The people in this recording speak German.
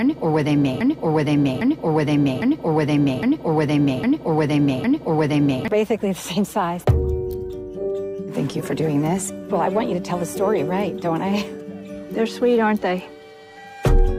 basically the same size. Thank you for doing this. Well, I want you to tell the story right, don't I? They're sweet, aren't they?